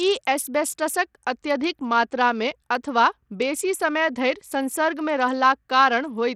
ई एस्बेस्टसक अत्यधिक मात्रामे अथवा बेसी समय धरि संसर्गमे रहलाक कारण होइत